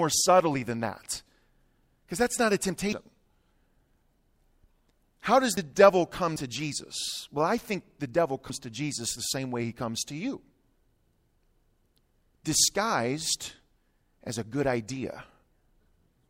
more subtly than that, because that's not a temptation. How does the devil come to Jesus? Well, I think the devil comes to Jesus the same way he comes to you disguised as a good idea.